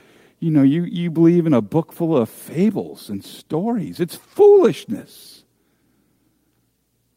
you know, you, you believe in a book full of fables and stories. It's foolishness.